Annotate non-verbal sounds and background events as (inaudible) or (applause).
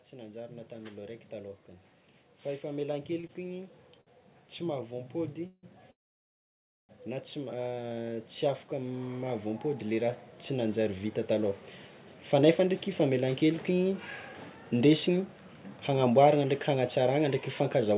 tsy nanjary nataon'olo araiky taloha akany fa i famelan-keloka igny tsy mahavoampody na tsy ma- (hesitation) tsy afaka mahavoampody le raha tsy nanjary vita talôha fa nefany ndraiky famelan-keloka igny ndesiny hagnamboarana ndraiky hagnatsaragna ndraiky hifankazahoagna